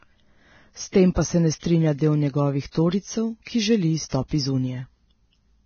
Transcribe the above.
S tem pa se ne strinja del njegovih torijcev, ki želi izstop iz unije.